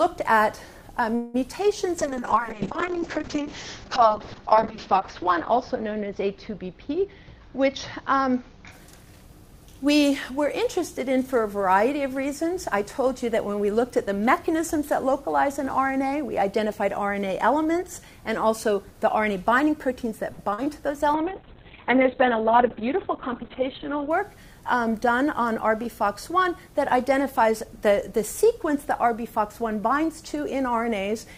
looked at uh, mutations in an RNA binding protein called RBFOX1, also known as A2BP, which um, we were interested in for a variety of reasons. I told you that when we looked at the mechanisms that localize an RNA, we identified RNA elements and also the RNA binding proteins that bind to those elements. And there's been a lot of beautiful computational work um, done on RBFOX1 that identifies the, the sequence that RBFOX1 binds to in RNAs,